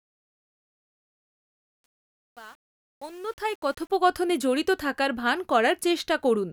বলছেন, টেক্সট করছেন বা অন্যথায় কথোপকথনে জড়িত থাকার ভান করার চেষ্টা করুন।